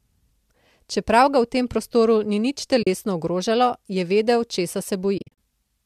Čeprav ga v tem prostoru ni nič telesno ogrožalo, je vedel, česa se boji.